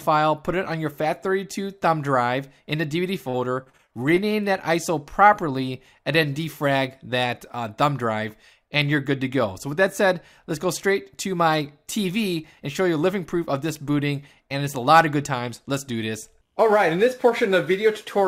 file, put it on your FAT32 thumb drive in the DVD folder, rename that ISO properly, and then defrag that uh, thumb drive, and you're good to go. So with that said, let's go straight to my TV and show you a living proof of this booting, and it's a lot of good times. Let's do this. Alright, in this portion of the video tutorial,